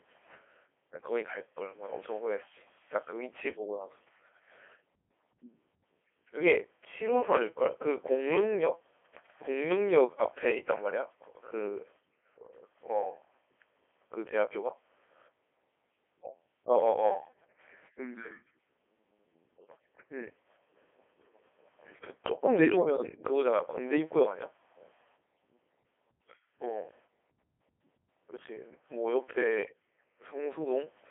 거기 갈걸 막 엄청 후회했지 딱 그 위치 보고 나서 그게 7호선일걸 그 공릉역 공릉역 앞에 있단 말이야 그 어, 그 대학교가? 어, 어, 어. 근데 음, 그 조금 내려오면 그거잖아. 건대 입구역 아니야? 어, 그렇지. 뭐 옆에 성수동,